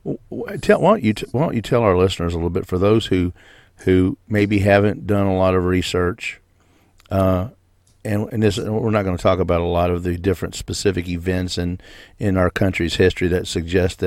tell, why don't you t- why don't you tell our listeners a little bit for those who who maybe haven't done a lot of research, uh, and and this we're not going to talk about a lot of the different specific events in in our country's history that suggest